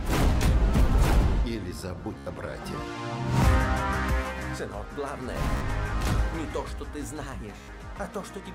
Или забудь о брате. Сынок, главное не то, что ты знаешь, а то, что тебе